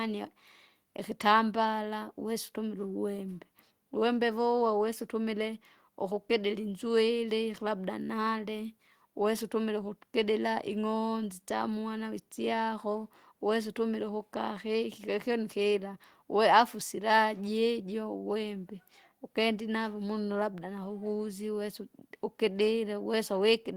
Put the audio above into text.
ifitambala, wesa utumile uwembe. Wembe vouwa uwesa utumile, ukukedera inzuiri labda nale, wesa utumila ukuti- kidira ing'oonzi itsamwana vitsyako, wesa utumile ukukahehi kikinu kira we- afu silajijo uwembe, ukendi navo munu labda nahuvuzi wesa ud- ukidire uwesa uwikide